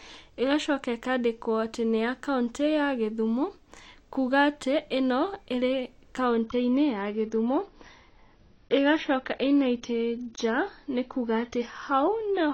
Ĩgacoka ĩkandĩkwo atĩ nĩ ya kauntĩ ya gĩthumo, kuga atĩ ĩno ĩrĩ kauntĩ-inĩ ya gĩthumo. ĩgacoka ĩna itĩ njaa nĩ kuga atĩ hau nĩ